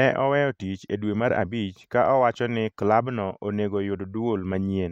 oweyo tich e dwe mar abich ka owacho ni klabno onego yud dwol manyien.